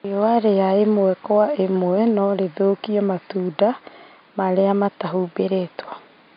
riũa riaimwe kwa ĩmwe no rĩthũkie matunda marĩa matahumbĩrĩtwo.